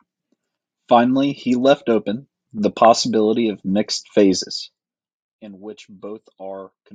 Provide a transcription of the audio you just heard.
Finally he left open the possibility of mixed phases, in which both are